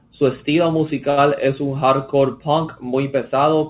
Su estilo musical es un hardcore punk muy pesado,